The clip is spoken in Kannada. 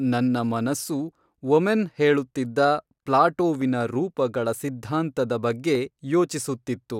ನನ್ನ ಮನಸ್ಸು ಒಮೆನ್ ಹೇಳುತ್ತಿದ್ದ ಪ್ಲಾಟೋವಿನ ರೂಪಗಳ ಸಿದ್ಧಾಂತದ ಬಗ್ಗೆ ಯೋಚಿಸುತ್ತಿತ್ತು